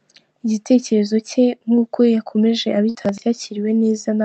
Igitekerezo cye nk’uko yakomeje abitangaza cyakiriwe neza